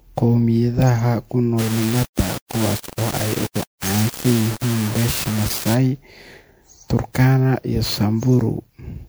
qoymiyadaha kunool manyatta kuwas oo ay ogucansanyixiin besha massai, turkana iyo samburu,